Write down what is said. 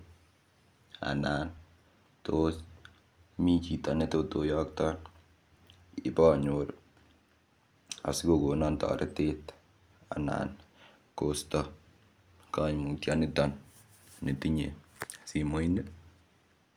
anan tos mi chito netot oyokton ipanyor asikokonon toretet anan kosto koimutionitok netinyei simoini.